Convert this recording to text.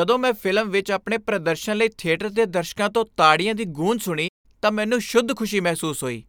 ਜਦੋਂ ਮੈਂ ਫ਼ਿਲਮ ਵਿੱਚ ਆਪਣੇ ਪ੍ਰਦਰਸ਼ਨ ਲਈ ਥੀਏਟਰ ਦੇ ਦਰਸ਼ਕਾਂ ਤੋਂ ਤਾੜੀਆਂ ਦੀ ਗੂੰਜ ਸੁਣੀ ਤਾਂ ਮੈਨੂੰ ਸ਼ੁੱਧ ਖੁਸ਼ੀ ਮਹਿਸੂਸ ਹੋਈ।